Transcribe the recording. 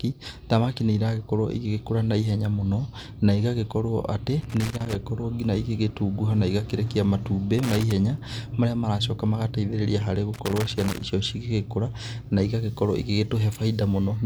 thamaki nĩ iragĩkorwo igĩgĩkũra na ihenya mũno na igagĩkorwo atĩ nĩ iragĩkorwo nginya igĩgĩtunguha na igakĩrekia matumbĩ na ihenya, marĩa maracoka magateithĩrĩria harĩ gũkorwo ciana icio cigĩgĩkũra na igagĩkorwo igĩgĩtũhe baida mũno